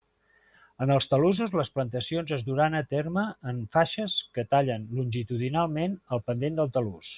En els talussos les plantacions es duran a terme en faixes que tallen longitudinalment el pendent del talús.